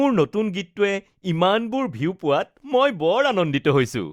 মোৰ নতুন গীতটোৱে ইমানবোৰ ভিউ পোৱাত মই বৰ আনন্দিত হৈছো